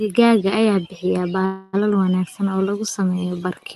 Digaagga ayaa bixiya baalal wanaagsan oo lagu sameeyo barkimo.